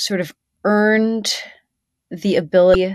sort of earned the ability be